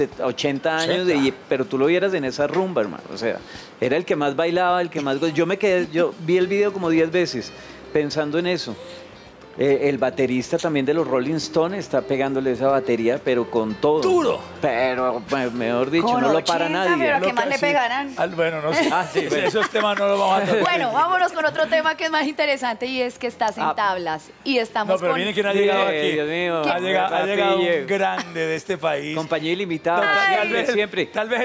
80 años, pero tú lo vieras en esa rumba, hermano. O sea, era el que más bailaba, el que más... Yo me quedé, yo vi el video como 10 veces pensando en eso, eh, el baterista también de los Rolling Stones está pegándole esa batería, pero con todo. ¡Duro! Pero, mejor dicho, no lo para nadie. Pero que más le pegarán. Ah, bueno, no sé. Ah, sí, bueno. Esos temas no lo vamos a tocar. Bueno, vámonos con otro tema que es más interesante y es que estás en ah. tablas. Y estamos No, pero con... miren quién ha llegado aquí. Dios mío, ha, llegado, ha llegado, un grande de este país. Compañía ilimitada. Tal, vez, siempre. Tal vez